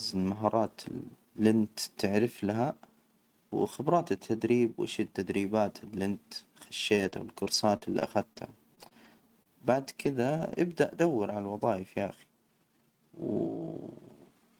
المهارات اللي أنت تعرف لها، وخبرات التدريب، وإيش التدريبات اللي أنت خشيتها، الكورسات اللي أخدتها. بعد كده أبدأ دور على الوظايف يا أخي. و